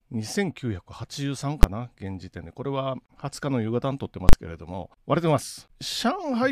2983かな、現時点で。これは20日の夕方に撮ってますけれども、割れてます。上海